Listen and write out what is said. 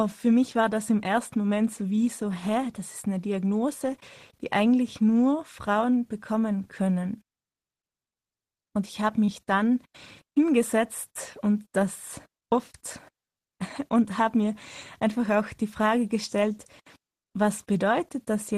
für mich war das im ersten Moment so wie so, hä, das ist eine Diagnose, die eigentlich nur Frauen bekommen können. Und ich habe mich dann hingesetzt und das oft und habe mir einfach auch die Frage gestellt, was bedeutet das